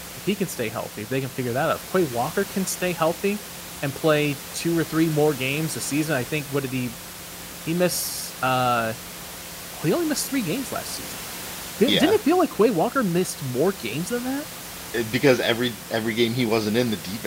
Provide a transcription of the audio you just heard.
if he can stay healthy, if they can figure that out, if Quay Walker can stay healthy and play two or three more games a season, I think what did he he miss uh oh, he only missed three games last season. Yeah. Didn't it feel like Quay Walker missed more games than that? It, eh, because every every game he wasn't in, the defense